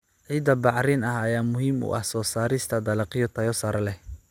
Ciidda bacrin ah ayaa muhiim u ah soo saarista dalagyo tayo sare leh.